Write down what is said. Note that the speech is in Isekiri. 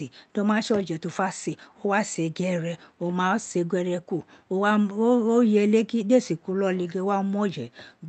to ma tsoje to fe se, o wa se ghere o ma se ghere kuro o yele gin de sia kuro iloli gin o wa mu ofe